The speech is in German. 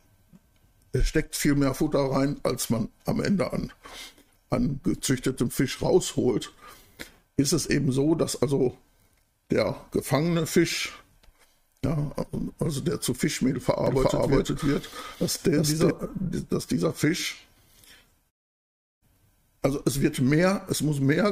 steckt viel mehr Futter rein, als man am Ende an, an gezüchtetem Fisch rausholt, ist es eben so, dass also der gefangene Fisch, ja, also der zu Fischmehl verarbeitet wird, dass, der, dieser, dass dieser Fisch also es wird mehr, es muss mehr